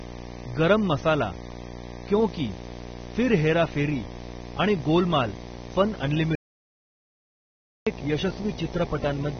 गरम मसाला, क्यों की, फिर हेरा फेरी आणि Golmaal fun unlimited अनेक यशस्वी चित्रपटांमध्ये